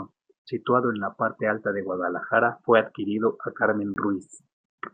situado en la parte alta de Guadalajara fue adquirido a Carmen Ruíz.